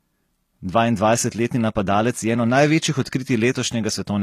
Dvaindvajsetletni napadalec je eno največjih odkritij letošnjega svetovnega